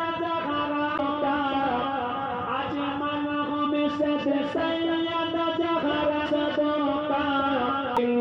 दिल में